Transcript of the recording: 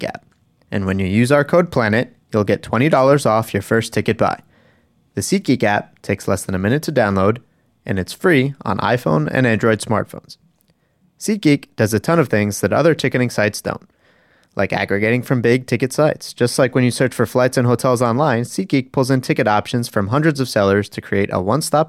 app. And when you use our code PLANET, you'll get $20 off your first ticket buy. The SeatGeek app takes less than a minute to download, and it's free on iPhone and Android smartphones. SeatGeek does a ton of things that other ticketing sites don't, like aggregating from big ticket sites. Just like when you search for flights and hotels online, SeatGeek pulls in ticket options from hundreds of sellers to create a one stop